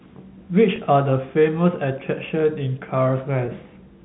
which are the famous attractions in Caracas